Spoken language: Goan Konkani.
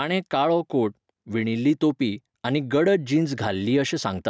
ताणें काळो कोट, विणिल्ली तोपी आनी गडद जीन्स घाल्ली अशें सांगतात